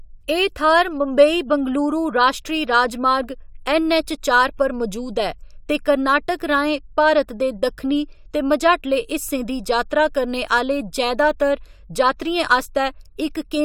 एह्‌‌ थाह्‌‌‌र मुंबई बेंगलुरु राश्ट्री राजमार्ग, ऐन्नऐच्च चार पर मजूद ऐ, ते कर्नाटक राहें भारत दे दक्खनी ते मझाटले हिस्सें दी यात्रा करने आह्‌‌‌ले जैदातर जात्तरियें आस्तै इक